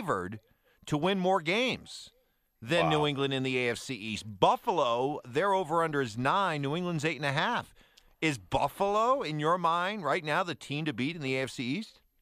favored to win more games than wow. New England in the AFC East. Buffalo, their over under is nine. New England's eight and a half. Is Buffalo, in your mind, right now the team to beat in the AFC East?